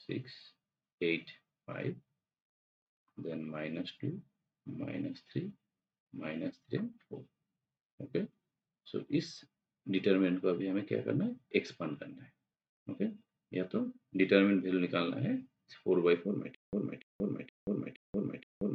Six eight five then minus two minus three minus three four okay so इस determinant को अभी हमें क्या करना है एक्सपांड करना है ओके okay? या तो डिटर्मिनेंट वैल्यू निकालना है फोर बाई फोर मैट्रिक्स